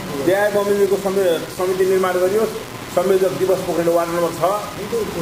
त्यहाँ बमोजीको समिति निर्माण गरियोस् संयोजक दिवस पोखरेल वार्ड नम्बर छ